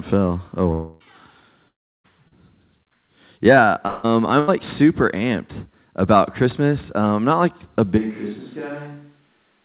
fell. Oh, Yeah, um, I'm like super amped about Christmas. Um, I'm not like a big Christmas guy,